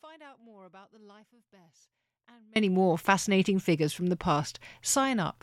many more fascinating figures from the past, sign up